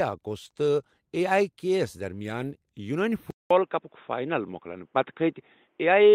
Olympiacos تہٕ A E K یس درمیان یوٗنٲنی فُٹ بال کَپُک فاینل مۄکلٕنہٕ پتہٕ کٔھتۍ اے ایی كے ہكۍ